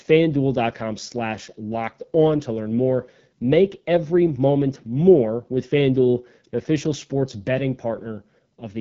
fanduel.com slash locked on to learn more. Make every moment more with FanDuel, the official sports betting partner of